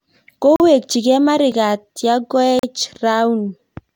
kowechigei Marigat ya koech rauni